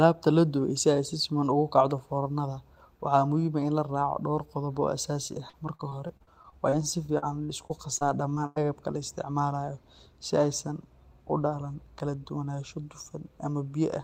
alabta la dubey si ay si siman ugu kacdo fornada waxaa muhiim ah in la raaco dhowr qodob oo asaasi ah. Marka hore, waa in si fiican loo isku qasaa dhammaan agabka la isticmaalayo, si aysan u dhalan kala duwanaansho dufan ama biyo ah